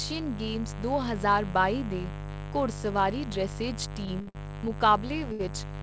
Asian games ਦੋ ਹਜ਼ਾਰ ਬਾਈ ਦੇ ਘੋੜਸਵਾਰੀ ਡ੍ਰੇਸੇਜ ਟੀਮ ਮੁਕਾਬਲੇ ਵਿੱਚ